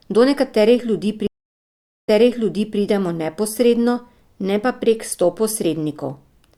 Do nekaterih ljudi pridemo neposredno, ne pa prek sto posrednikov.